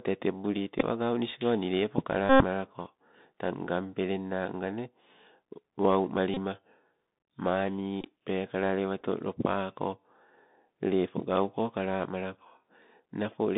te tebuli tewa gaunisigo ni lepo kalamalako tang ngan pelen na nga nee, waumalima, mani pekala alewato lapako. Lepo gauko kalamalako, napo